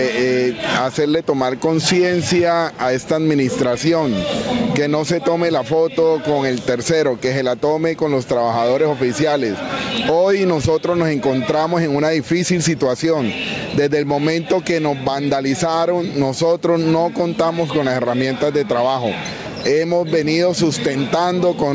eh, hacerle tomar conciencia a esta administración, que no se tome la foto con el tercero, que se la tome con los trabajadores oficiales. Hoy nosotros nos encontramos en una difícil situación. Desde el momento que nos vandalizaron, nosotros no contamos con las herramientas de trabajo hemos venido sustentando con